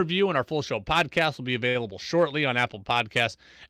interview and our full show podcast will be available shortly on Apple Podcasts